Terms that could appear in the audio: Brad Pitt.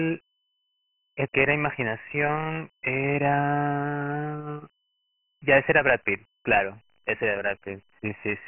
el que era imaginación, era... Ya, ese era Brad Pitt, claro, ese era Brad Pitt, sí, sí, sí,